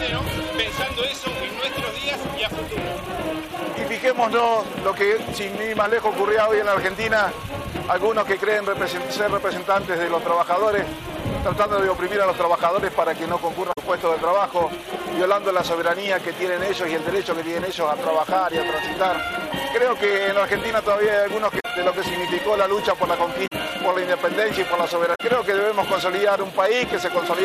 pensando eso en nuestros días y a futuro? Y fijémonos lo que sin ni más lejos ocurría hoy en la Argentina algunos que creen ser representantes de los trabajadores, tratando de oprimir a los trabajadores para que no concurran sus puestos de trabajo, violando la soberanía que tienen ellos y el derecho que tienen ellos a trabajar y a transitar. Creo que en Argentina todavía hay algunos que de lo que significó la lucha por las conquistas por la independencia y por la soberanía. Creo que debemos consolidar un país que se consolida